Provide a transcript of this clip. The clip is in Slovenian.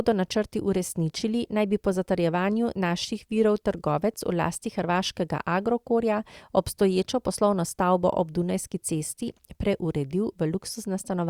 bodo načrti uresničili, naj bi po zatrjevanju naših virov trgovec v lasti hrvaškega Agrokorja obstoječo poslovno stavbo ob Dunajski cesti preuredil v luksuzna